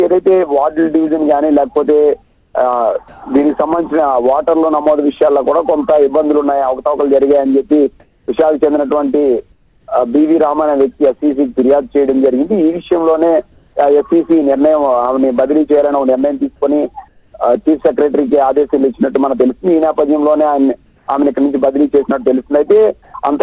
ఏదైతే వార్డుల డివిజన్ కానీ లేకపోతే దీనికి సంబంధించిన వాటర్లో నమోదు విషయాల్లో కూడా కొంత ఇబ్బందులు ఉన్నాయి అవకతవకలు జరిగాయని చెప్పి విశాఖకు చెందినటువంటి బివి రామ అనే వ్యక్తి ఎస్సీసీకి ఫిర్యాదు చేయడం జరిగింది ఈ విషయంలోనే ఎస్సీసీ నిర్ణయం ఆమెని బదిలీ చేయాలని ఒక నిర్ణయం తీసుకొని చీఫ్ సెక్రటరీకి ఆదేశాలు ఇచ్చినట్టు మనకు తెలుస్తుంది ఈ నేపథ్యంలోనే ఆయన ఆమెను ఇక్కడి నుంచి బదిలీ చేసినట్టు తెలుస్తుంది అయితే అంతకు